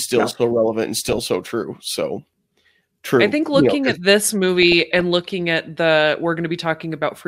still yeah. so relevant and still so true. So true. I think looking you know, at this movie and looking at the we're going to be talking about